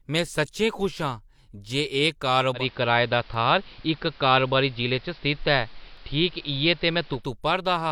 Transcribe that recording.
में सच्चैं खुश आं जे एह् कारोबारी कराए दा थाह्‌र इक कारोबारी जिले च स्थित ऐ। ठीक इʼयै ते में तुप्पा 'रदा